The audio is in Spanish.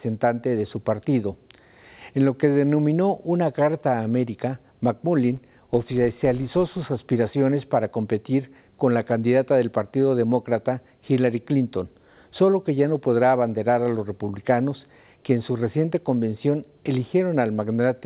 representante de su partido. En lo que denominó una carta a América, McMullin oficializó sus aspiraciones para competir con la candidata del Partido Demócrata, Hillary Clinton, solo que ya no podrá abanderar a los republicanos, que en su reciente convención eligieron al magnate